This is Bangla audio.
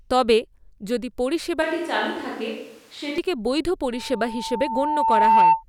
তবে, যদি পরিষেবাটি চালু থাকে, সেটিকে বৈধ পরিষেবা হিসেবে গণ্য করা হয়।